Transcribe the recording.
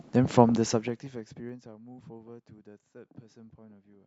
then from the subjective experience I will move over to the third person point of view